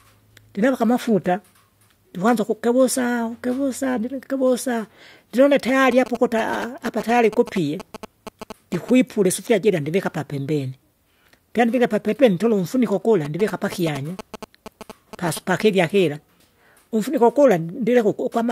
Ndinavika amafuta, ndikwanza ukukewusa gewusa ndinegewusa, ndinune tayari apo ukuta apa tayari gupie, ndikwipula isufuria jira ndivika papembeni, pyandivike papembeni ntola unfuniko gula ndivika pakyanya, pasu pakivya kira. Umfuniko gula ndileka uku-